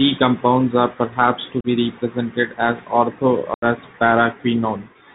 compounds are perhaps to be represented as ortho- or as para-quinones.